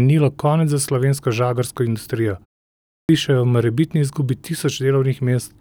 pomenilo konec za slovensko žagarsko industrijo, pišejo o morebitni izgubi tisoč delovnih mest,